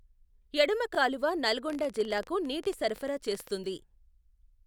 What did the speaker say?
ఎడమ కాలువ నల్గొండ జిల్లాకు నీటి సరఫరా చేస్తుంది.